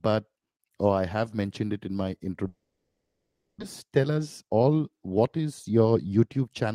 but or I have mentioned it in my introduction. just tell us all what is your YouTube channel